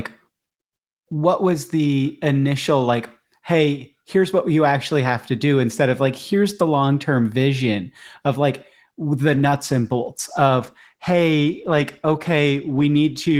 what was the initial like hey here's what you actually have to do instead of like here's the long-term vision of like the nuts and bolts of hey like okay we need